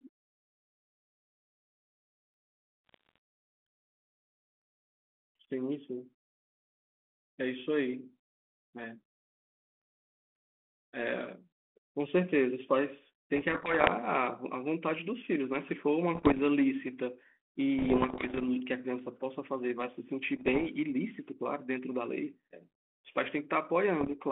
sim, sim. É isso aí, né? Com certeza, os pais têm que apoiar a, a vontade dos filhos, né? Se for uma coisa lícita e uma coisa que a criança possa fazer, e vai se sentir bem e lícito, claro, dentro da lei, os pais têm que estar apoiando,